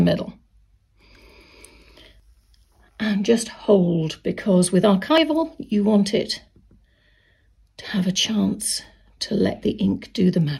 middle. And just hold because with archival, you want it to have a chance to let the ink do the